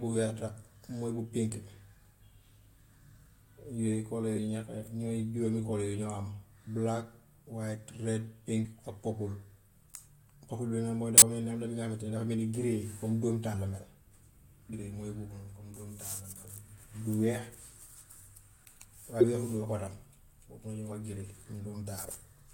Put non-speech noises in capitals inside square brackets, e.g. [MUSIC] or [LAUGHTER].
bu [UNINTELLIGIBLE] mooy bu pink. Yooyu color yooyu ñoo fi ñooy juróomi color yooyu ñoo am black, white, red, pink, ak purple, [NOISE] purple bi nga xam, mooy bi xame ne mooy bi nga xamante ne dafa mel ni grey comme dóomu taal la mel grey mooy boobu noonu comme dóomu taal [NOISE] la mel bu weex [NOISE] waaye weex bi dafa rax, boobu lañuy wax grey mooy dóomu taal